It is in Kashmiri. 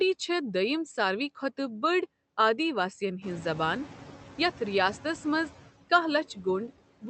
چھےٚ دویِم سارِوٕے کھۄتہٕ بٔڑ آدی وٲسِین ہِنٛز زَبان، یتھ رِیاستس منٛز کہہ لَچھ گونٛڈ